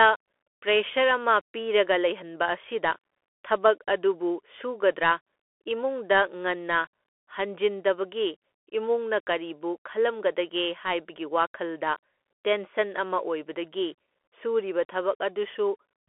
pressure ꯑꯃ ꯄꯤꯔꯒ ꯂꯩꯍꯟꯕ ꯑꯁꯤꯗ ꯊꯕꯛ ꯑꯗꯨꯕꯨ ꯁꯨꯒꯗꯔꯥ, ꯏꯃꯨꯡꯗ ꯉꯟꯅ ꯍꯟꯖꯤꯟꯗꯕꯒꯤ ꯏꯃꯨꯡꯅ ꯀꯔꯤꯕꯨ ꯈꯜꯂꯝꯒꯗꯒꯦ ꯍꯥꯏꯕꯒꯤ ꯋꯥꯈꯜꯗ ꯇꯦꯟꯁꯟ ꯑꯃ ꯑꯣꯏꯕꯗꯒꯤ ꯁꯨꯔꯤꯕ ꯊꯕꯛ ꯑꯗꯨꯁꯨ